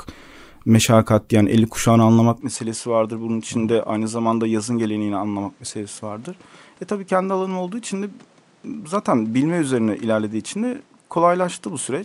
meşakkat yani eli kuşağını anlamak meselesi vardır. Bunun içinde aynı zamanda yazın geleneğini anlamak meselesi vardır. E tabii kendi alanım olduğu için de zaten bilme üzerine ilerlediği için de kolaylaştı bu süreç.